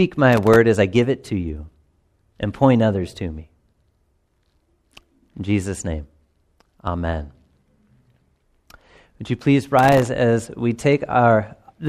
my word as I give it to you and point others to me. In Jesus' name, amen. Would you please rise as we take our,